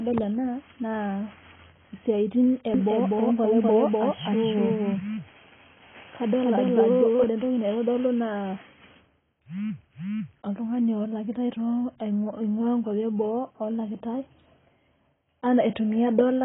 ena naa isiaitin eboo, oonkwapi eboo ashu kadol ajo ore entoki naitodolu naa oltung'ani olakitae too nkwapi e boo olakitae ena aitumia dollars